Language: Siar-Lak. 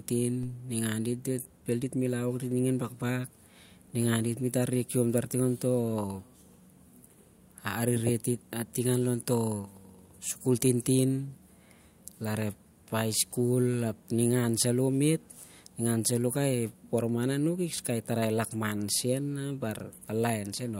tintin. Ningan dit, bhel dit aning an milau, dit aning an bakbak. Ningen dit me't arere khiom tar ap ningan dit ep tarai lakman sen ep tarai